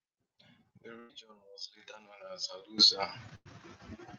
The region was later known as Haluza.